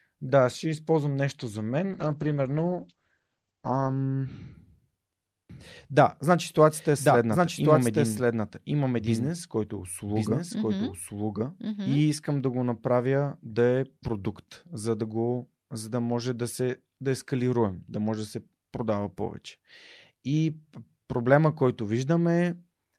Да, ще използвам нещо за мен. А, примерно, ам... да, значи ситуацията е следната. Имам един бизнес, който е услуга mm-hmm. и искам да го направя да е продукт, за да го за да може да се да ескалируем, да може да се продава повече. И проблема, който виждаме е